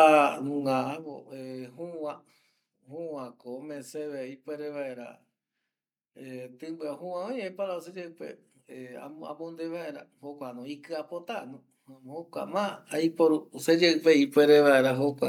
kuanunga jüva, jüva ko aiparavo se yeipe esa ikia oyesapota jaeramo jüva ño aiparavo seyeipe se puere vaera